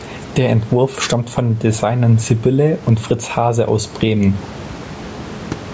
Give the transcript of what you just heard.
Der Entwurf stammt von den Designern Sibylle und Fritz Haase aus Bremen.